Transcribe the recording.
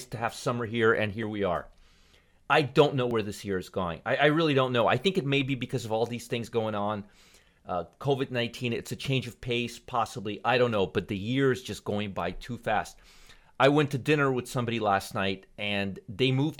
to have summer here, and here we are. I don't know where this year is going. I, I really don't know. I think it may be because of all these things going on uh, COVID 19, it's a change of pace, possibly. I don't know, but the year is just going by too fast. I went to dinner with somebody last night and they moved